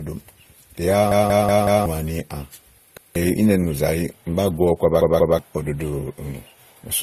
ɖòmìí tè yá ílɔ̀ lèe nyòoà ni àà kàyi ínɛ̀nù zàyi bàáa go ɔkuaba ká òɖòɖò úni sú